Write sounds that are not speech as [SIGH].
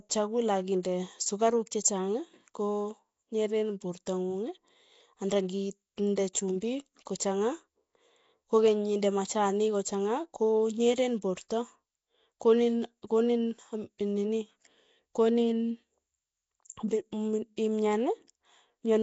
chalula akinde sukaruk chechang ko nyeren porto ng'ung andan kinde chumbik ko changa kokenye yinde machanik kochanga, ko nyeren porto, konin konin ii nini, konin [UNINTELLIGIBLE] imyan